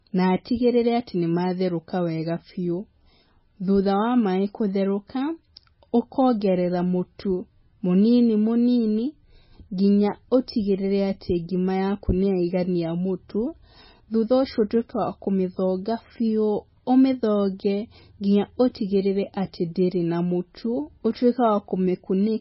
na atigĩrĩre atĩ nĩ matherũka wega biũ. Thutha wa maĩ gũtherũka, ũkongerera mũtu mũnini mũnini nginya ũtigĩrĩre atĩ ngima yaku nĩ yaigania mũtu. Thutha ũcio ũtuĩkaga wa kũmĩthonga biũ, ũmĩthonge nginya ũtigĩrĩre atĩ ndĩrĩ na mũtu. Ũtuĩke wa kũmĩkunĩka